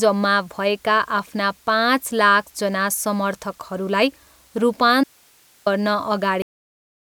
जम्मा भएका आफ्ना पाँच लाखजना समर्थकहरूलाई रूपान्तरण गर्न अगाडि